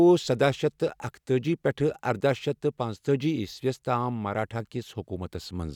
اوس سداہ شتھ اکتٲجی پٮ۪ٹھٕ ارداہ شتھ پانژتٲجی عیسویس تام مراٹھا کِس حکومتس منٛز۔